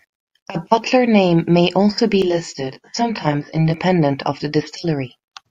A bottler name may also be listed, sometimes independent of the distillery.